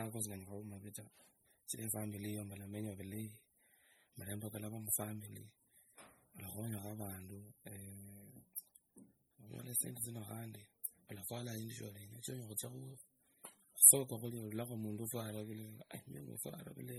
kaka sikanyala khuva maritaa sichira efomili yiyo mutamenya vulayi, mulembe kulava mufami, ulakhanyakho vantu, mmh, onyole tsisendi tsino khandi shokfakho olenya, shonyala khutsia khusoko onyole muntu fwarire oralee ori aiii, muya uyu ufwarire vulayii,